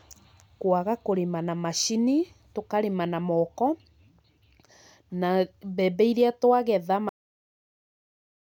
Kwaga kũrĩma na macini, tũkarĩma na moko, na mbembe iria twagetha